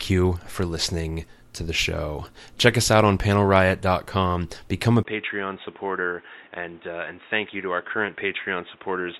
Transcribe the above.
you for listening to the show. Check us out on panelriot.com, become a Patreon supporter, and uh, and thank you to our current Patreon supporters.